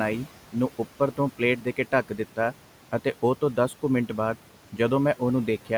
ਬਣਾਈ ਨੂੰ ਉੱਪਰ ਤੋਂ ਪਲੇਟ ਦੇ ਕੇ ਢੱਕ ਦਿੱਤਾ ਅਤੇ ਉਹ ਤੋਂ ਦਸ ਕੁ ਮਿੰਟ ਬਾਅਦ ਜਦੋਂ ਮੈਂ ਉਹ ਨੂੰ ਦੇਖਿਆ